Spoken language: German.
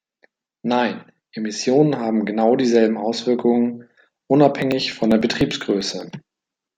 Nein, Emissionen haben genau dieselben Auswirkungen, unabhängig von der Betriebsgröße.